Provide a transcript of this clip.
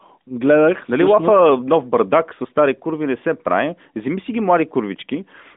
гледах. Нали всъщност... лафа нов брадак с стари курви не се прави. Зими си ги млади курвички,